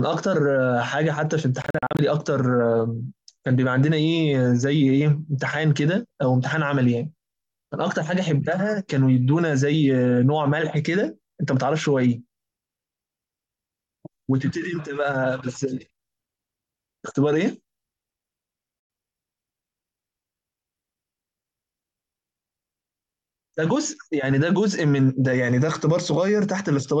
اكتر آه، حاجة حتى في الامتحان العملي اكتر آه، كان بيبقى عندنا ايه آه، زي ايه امتحان كده او امتحان عملي يعني كان اكتر حاجة حبتها كانوا يدونا زي آه، نوع ملح كده انت ما تعرفش هو ايه وتبتدي انت بقى بس اختبار ايه؟ ده جزء يعني ده جزء من ده يعني ده اختبار صغير تحت الاختبار